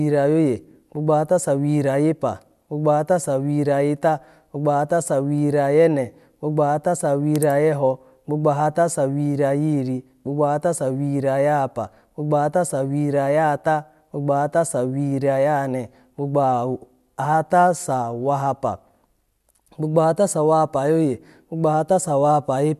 ayoye, gbogbo ahata sawihiri ayeta, gbogbo ahata sawihiri ayene, gbogbo ahata sawihiri ayeho, gbogbo ahata sawihiri ayihiri, gbogbo ahata sawihiri ayahapa, gbogbo ahata sawihiri ayahata, gbogbo ahata sawihiri ayahane, gbogbo aw-ahata-sa-awahapa, gbogbo ahata sawahapa ayoye, gbogbo ahata sawahapa ayepa,